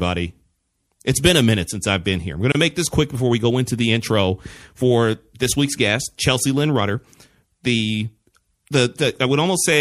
everybody? It's been a minute since I've been here. I'm going to make this quick before we go into the intro for this week's guest, Chelsea Lynn Rutter. The, the, the I would almost